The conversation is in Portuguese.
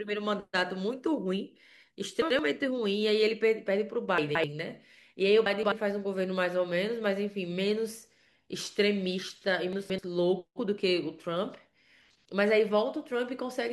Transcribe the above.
primeiro mandato muito ruim, extremamente ruim, e aí ele per- perde para o Biden, né? E aí o Biden faz um governo mais ou menos, mas enfim, menos extremista e menos louco do que o Trump. Mas aí volta o Trump e consegue